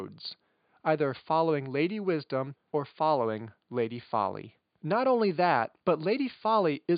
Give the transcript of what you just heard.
roads either following Lady Wisdom or following Lady Folly. Not only that, but Lady Folly is